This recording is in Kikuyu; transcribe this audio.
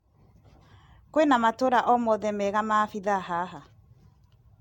Kwĩna matũra o mothe mega ma pitha haha.